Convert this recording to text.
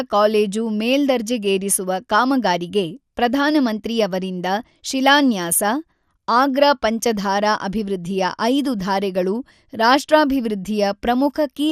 college ಮೇಲ್ದರ್ಜೆಗೇರಿಸುವ ಕಾಮಗಾರಿಗೆ ಪ್ರಧಾನಮಂತ್ರಿ ಅವರಿಂದ ಶಿಲಾನ್ಯಾಸ, ಆಗ್ರಾ ಪಂಚಧಾರಾ ಅಭಿವೃದ್ಧಿಯ ಐದು ಧಾರೆಗಳು ರಾಷ್ಟ್ರಾಭಿವೃದ್ಧಿಯ ಪ್ರಮುಖ